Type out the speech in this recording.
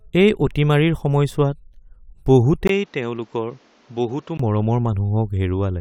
এই অতিমাৰীৰ সময়ছোৱাত বহুতেই তেওঁলোকৰ বহুতো মৰমৰ মানুহক হেৰুৱালে।